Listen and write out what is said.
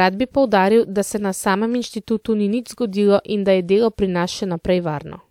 Rad bi poudaril, da se na samem inštitutu ni nič zgodilo in da je delo pri nas še naprej varno.